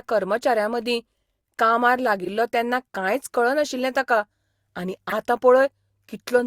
कर्मचाऱ्यामदीं कामार लागिल्लो तेन्ना कांयच कळनाशिल्लें ताका, आनी आतां पळय कितलो